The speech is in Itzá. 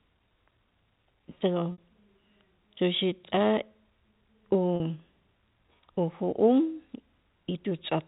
tuxitaj u- uju'um y tutz'ajten